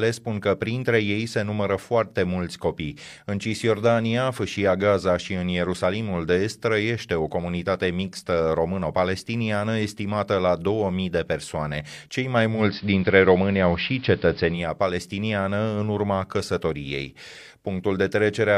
spun că printre ei se numără foarte mulți copii. În Cisjordania, fâșia Gaza și în Ierusalimul de Est trăiește o comunitate mixtă româno-palestiniană estimată la 2000 de persoane. Cei mai mulți dintre români au și cetățenia palestiniană în urma căsătoriei. Punctul de a